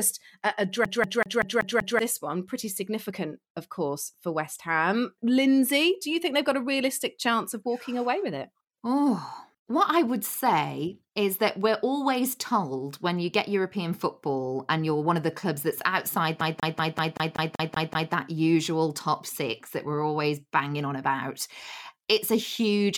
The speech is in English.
just uh, address this one. Pretty significant, of course, for West Ham. Lynsey, do you think they've got a realistic chance of walking away with it? Oh, what I would say is that we're always told when you get European football and you're one of the clubs that's outside that usual top six that we're always banging on about it's a huge